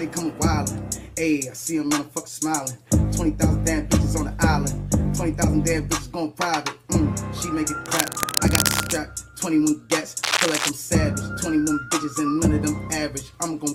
They come wildin'. Ayy, I see in a fuck smiling. 20,000 damn bitches on the island. 20,000 damn bitches going private. Mm, she make it clap. I got the strap. 21 gats. Feel like I'm savage. 21 bitches and none of them average. I'm gonna